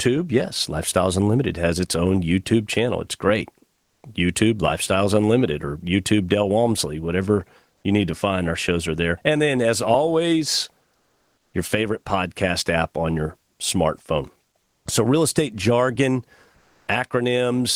YouTube. Yes, Lifestyles Unlimited has its own YouTube channel. It's great. YouTube Lifestyles Unlimited or YouTube Del Walmsley, whatever you need to find, our shows are there. And then, as always, your favorite podcast app on your smartphone. So, real estate jargon, acronyms,